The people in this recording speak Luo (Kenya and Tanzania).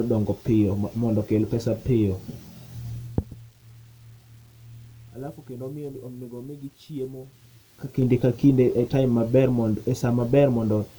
dongo piyo mondokel pesa piyo. Alafu kendo omiyogi, onego omigi chiemo e kinde ka kinde e time maber mond, e sa maber mondo